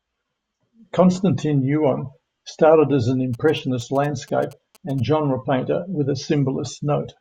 Konstantin Yuon started as an Impressionist landscape and genre painter with a Symbolist note.